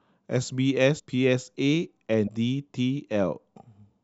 S B S P S A and D T L